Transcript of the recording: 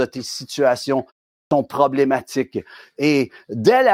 de tes situations sont problématiques. Et dès la